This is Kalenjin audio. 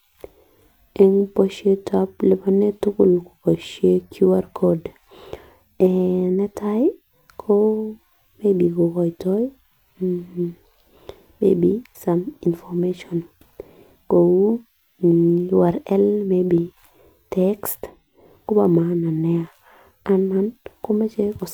polishetab lipanet tugul polishetab qr code ee netai ko wending kokoitoi meni sun information kou urrl maybe text kobo maana nia anan komoche